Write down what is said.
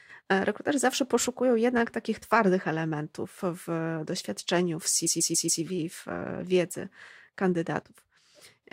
e, rekruterzy zawsze poszukują jednak takich twardych elementów w doświadczeniu, w CV, w e, wiedzy kandydatów.